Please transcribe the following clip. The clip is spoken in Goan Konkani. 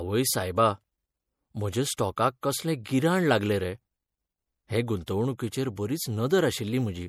आवय सायबा, म्हज्या स्टॉकाक कसलें गिराण लागलें रे? हे गुंतवणूकीचेर बरीच नदर आशिल्ली म्हजी.